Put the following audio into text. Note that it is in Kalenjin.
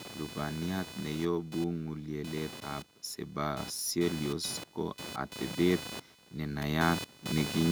Lubaniat neyobu ng'ulieletab Sebaceous ko atebet nenayat